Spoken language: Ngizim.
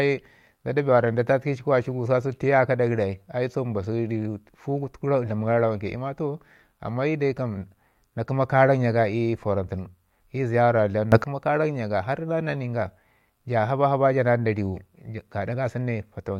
yaye zəda bee da ta tatəki ci kə waci tiye a kə aɗa gəri ai faugu tuku ro dlam gara rawanke i ma toh i dai kam na kəma karak nja ga i faron i ziyara har na nin ga ja haba- haba na nda riwu. kaɗa kasən ne